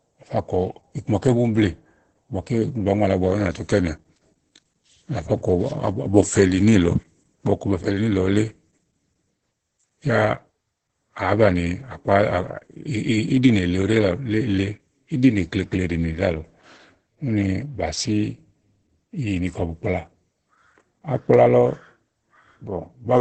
kɔ bɔfɛ ti níìlɔ wule yà àá bàni íɖinè le ìɖinè klekle ɖàlɔ ùni bà sí íyi ni kɔ bu kpla. Akpla lɔ, ba